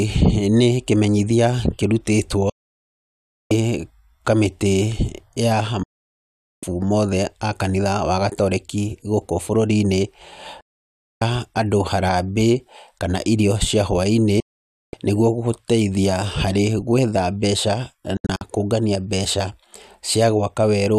nĩ kĩmenyithia kĩrutĩtwo kamĩtĩ ya mothe a kanitha wa gatoreki gũkũ bũrũri-inĩ, andũ harambĩ kana irio cia hwainĩ nĩguo gũteithia harĩ gwetha mbeca na kũngania mbeca cia gwaka werũ